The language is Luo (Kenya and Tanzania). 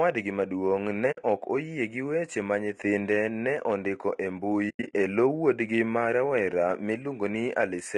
owadgi maduong ', ne ok oyie gi weche ma nyithinde ne ondiko e mbui e lo wuodgi ma rawera miluongo ni alisena.